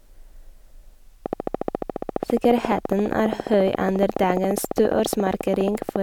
Sikkerheten er høy under dagens toårsmarkering for